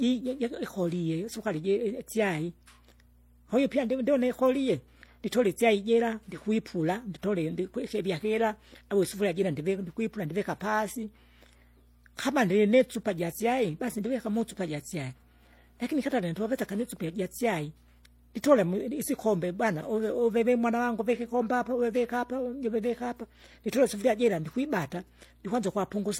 jeje ikolie isukari jeje chai, kwahiyo pya ndivu- ndivune, nditole isyai jira ndikwipula, nditole ndipwikivya kira, au isurifia jira ndivi ndikwipula ndivika pasi, kama ndrinisupajasyai basi, basi ndivika musupa jasyai lakini katale ndogeseka nusupa ijasyai, nditole mu insikombe bwana uwe uve vimwana vangu vika kumbapa uwivika apa ungivi vikapa, nitole isufuria jira ndikwibata ndikwanza ukwapungusisa